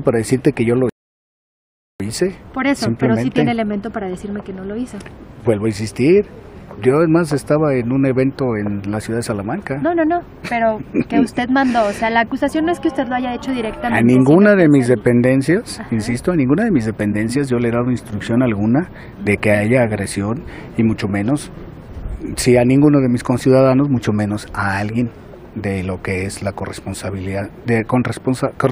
para decirte que yo lo hice. Por eso, pero sí tiene elemento para decirme que no lo hice Vuelvo a insistir. Yo además estaba en un evento en la ciudad de Salamanca. No, no, no, pero que usted mandó, o sea, la acusación no es que usted lo haya hecho directamente. A ninguna de mis dependencias, insisto, a ninguna de mis dependencias yo le he dado instrucción alguna de que haya agresión y mucho menos, si a ninguno de mis conciudadanos, mucho menos a alguien de lo que es la corresponsabilidad, de, con